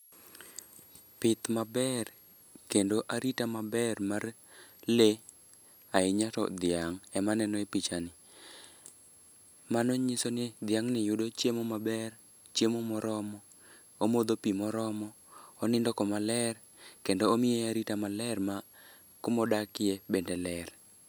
Pith maber, kendo arita maber mar lee, ahinya to dhiang' ema aneno e pichani. Mano nyisoni dhiang'ni yudo chiemo maber, chiemo moromo, omodho pii moromo, onindo kama ler, kendo omiye arita maler ma kuma odakie bende ler.